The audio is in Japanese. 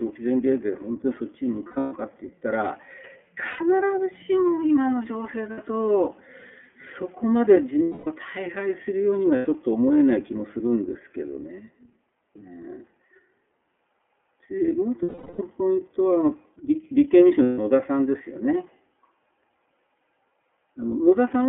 費税減税、本当にそっちに向かうのかって言ったら、必ずしも今の情勢だと、そこまで自が大敗するようにはちょっと思えない気もするんですけどね。で、もう一ポイントは、あの、立立憲民主野田さんですよね。あの野田さん